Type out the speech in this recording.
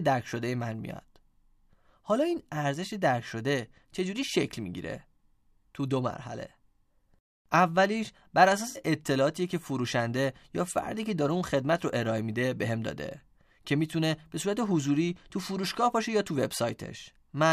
درک شده من میاد حالا این ارزش درک شده چجوری شکل میگیره تو دو مرحله اولیش بر اساس اطلاعاتی که فروشنده یا فردی که داره اون خدمت رو ارائه میده بهم به داده که میتونه به صورت حضوری تو فروشگاه باشه یا تو وبسایتش من